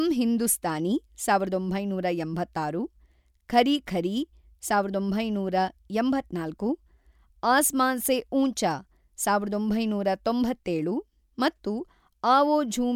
ಹಿಂದೂಸ್ತಾನಿ (ಸಾವಿರದ ಒಂಬೈನೂರ ಎಂಬತ್ತಾರು), ಖರೀ ಖರೀ (ಸಾವಿರದ ಒಂಬೈನೂರ ಎಂಬತ್ತ್ನಾಲ್ಕು), ಆಸ್ಮಾನ್ ಸೇ ಊಂಚಾ (ಸಾವಿರದ ಒಂಬೈನೂರ ತೊಂಬತ್ತೇಳು) ಮತ್ತು ಆವೋ ಝೂಮೇ